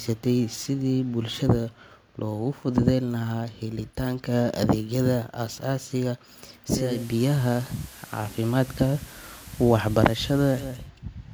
geysataa sidii bulshada loogu fududeyn lahaa helitaanka adeegyada aasaasiga ah sida biyaha, caafimaadka, waxbarashada